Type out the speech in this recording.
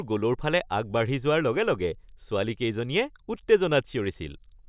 গ’লৰ ফালে আগবাঢ়ি যোৱাৰ লগে লগে ছোৱালীকেইজনীয়ে উত্তেজনাত চিঞৰিছিল।